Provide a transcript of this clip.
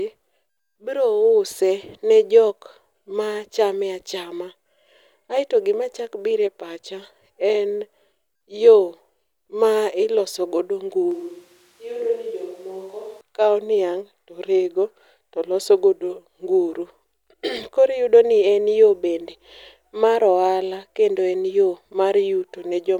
biro use ne jok machame achama, aeto gimachako biro e pacha en yo ma iloso godo nguru, iyudo ni jok moko kawo niang' to rego to loso godo nguru. Koro iyudoni en yo bende mar ohala kendo en yo mar yuto ne